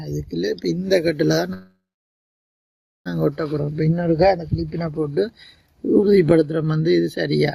இதுக்குள்ளே இப்போ இந்த கட்டில் தான் நாங்கள் ஒட்ட போகிறோம் இப்போ இன்னொருக்கா அந்த கிளிப்பினா போட்டு உறுதிப்படுத்துகிறோம் வந்து இது சரியாண்டு